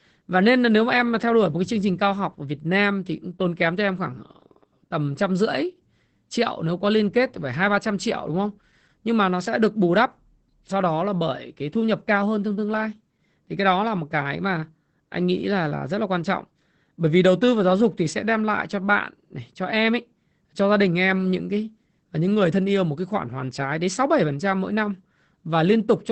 Và nên là nếu mà em mà theo đuổi một cái chương trình cao học ở Việt Nam thì cũng tốn kém cho em khoảng tầm trăm rưỡi triệu nếu có liên kết thì phải hai ba trăm triệu đúng không? Nhưng mà nó sẽ được bù đắp sau đó là bởi cái thu nhập cao hơn trong tương lai. Thì cái đó là một cái mà anh nghĩ là là rất là quan trọng bởi vì đầu tư vào giáo dục thì sẽ đem lại cho bạn này, cho em ấy cho gia đình em những cái những người thân yêu một cái khoản hoàn trái đến sáu bảy phần trăm mỗi năm và liên tục